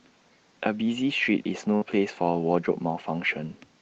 A busy street is no place for A wardrobe malfunction